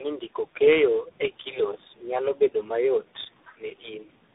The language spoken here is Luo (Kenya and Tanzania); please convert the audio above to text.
ni ndiko keyo e kilosnyalo bedo mayot ne in